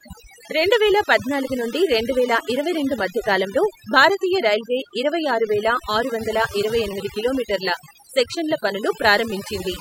రెండువేల పద్నాలుగు నుండి రెండువేల ఇరవైరెండు మధ్య కాలంలో భారతీయ రైల్వే ఇరవైఆరు వేళా ఆరువందల ఇరవై ఎనిమిది కిలోమీటర్ల సెక్షన్ల పనులు ప్రారంభించింది.